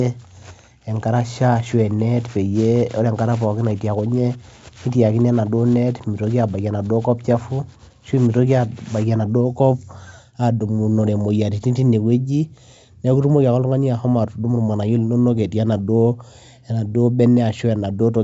enkarasha ashu enet peyie ore enkata pokin naitiakunye nitiakino enaduo net mitoki abaiki enaduo kop chafu ashu mitoki adoiki enaduo kop adumunore imoyiaritin tinewueji neku itumoki ake oltung'ani ahomo atudumu irng'anayio linonok etii enaduo enaduo bene ashu enaduo toki